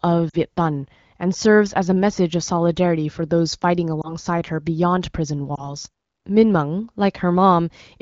of Viet Tan and serves as a message of solidarity for those fighting alongside her beyond prison walls. Minh like her mom,